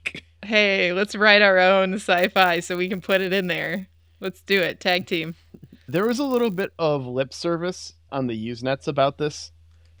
Hey, let's write our own sci-fi so we can put it in there. Let's do it. Tag team. There was a little bit of lip service on the Usenets about this,